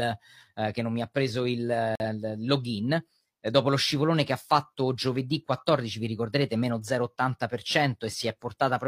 eh, che non mi ha preso il, eh, il login, eh, dopo lo scivolone che ha fatto giovedì 14, vi ricorderete, meno 0,80% e si è portata proprio